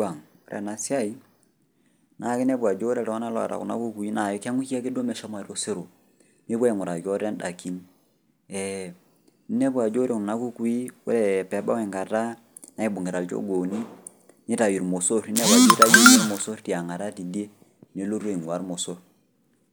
ang' oore eena siai, naa inepu aajo oore iltung'anak loota kuuna kukui naa keing'uiki aake duo meshomoita osero nepuo aing'uraki aate in'daikin. Ninepu aajo oore kuuna kukui oore peyie ebau enkata naibung'ita ilchogooni, neitaayu irmosor ninepu aajo eitayuo ninye irmosor tiong'ata nelotu aing'uaa irmosor.